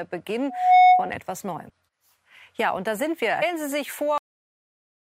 Beginn von etwas Neuem. Ja, und da sind wir. Stellen Sie sich vor,